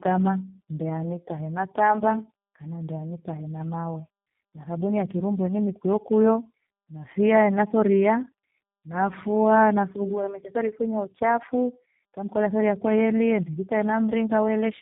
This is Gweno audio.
namitikana ndeanika hena kamba kana ndeanika hena mawe. Na sabuni ya kirugwe nimikuyo kuyo na fia na sori iya nafuaa nasugua lemacho sori ifinye uchafu kamkolea sori yakwe yeliendivika ena mringa weleshera